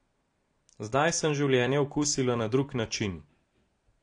Zdaj sem življenje okusila na drug način.